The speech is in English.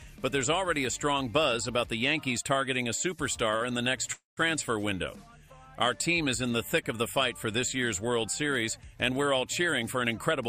but there's already a strong buzz about the Yankees targeting a superstar in the next transfer window. Our team is in the thick of the fight for this year's World Series, and we're all cheering for an incredible